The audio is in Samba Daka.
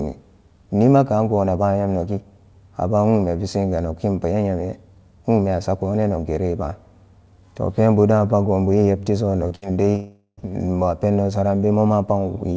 nimaka goma banyem nogi aba nwume visiga nokin penyemire nwume asakunan noggere pbaan to pembudapat gonbu e ebtiso nokin de inwa pendon saranbe momapa